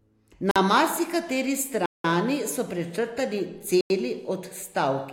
Na marsikateri strani so prečrtani celi odstavki.